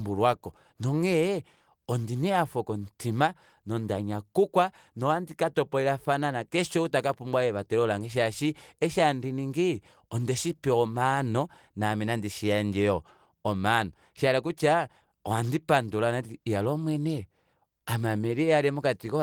nonghee ondina ehafo komutima nonda nyakukwa nohandi katopolelafana nakeshe oo taka pumwa evatelo lange shaashi eshi handi ningi ondeshipewa omaano naame nandi shiyandje yoo omaano shayela kutya ohandi pandula handiti iyaloo omwene ame aame lyee yalye mokati